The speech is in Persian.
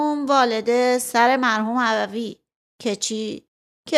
والده سر مرحوم عبوی که چی که